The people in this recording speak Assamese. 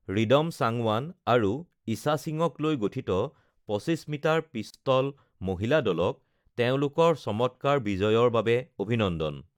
ৰিদম চাংৱান আৰু ঈষা সিঙক লৈ গঠিত ২৫ মিটাৰ পিষ্টল মহিলা দলক তেওঁলোকৰ চমৎকাৰ বিজয়ৰ বাবে অভিনন্দন!